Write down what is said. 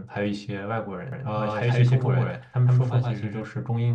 还有一些外国人，呃，还有一些中国人，他们说话其实都是中英